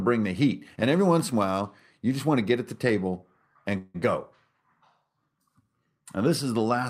bring the heat. And every once in a while, you just want to get at the table and go. Now, this is the last